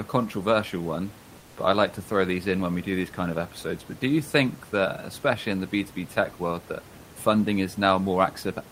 a controversial one, but I like to throw these in when we do these kind of episodes. But do you think that, especially in the B2B tech world, that funding is now more